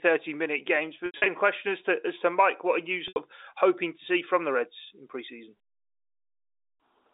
30 minute games. But same question as to as to Mike, what are you sort of hoping to see from the Reds in preseason?